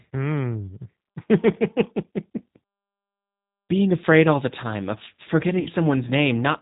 Being afraid all the time, of forgetting someone's name, not